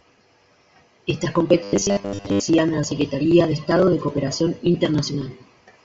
Estas competencias pertenecían a la Secretaría de Estado de Cooperación Internacional.